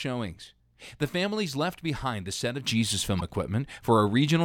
showings. The families left behind the set of Jesus film equipment for a regional